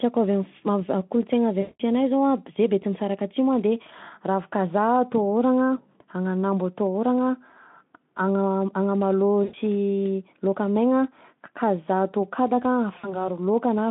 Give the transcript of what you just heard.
tiako avy amin'ny kolontsaina anay zao an, zay betsimisaraka atsimo de, ravin-kazaha atao ôrana, ananambo atao ôrana, ana- anamalao sy lôka maina kazaha atao kadaka afangaro lôka na